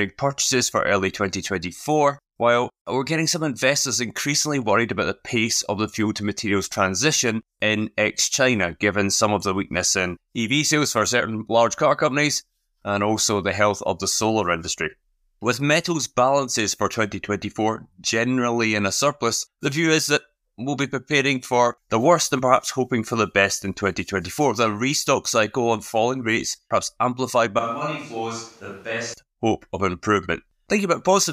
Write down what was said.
purchases for early 2024, while we're getting some investors increasingly worried about the pace of the fuel to materials transition in ex China, given some of the weakness in EV sales for certain large car companies and also the health of the solar industry. With metals balances for 2024 generally in a surplus, the view is that we'll be preparing for the worst and perhaps hoping for the best in 2024. The restock cycle on falling rates, perhaps amplified by money flows, the best hope of improvement. Thinking about positives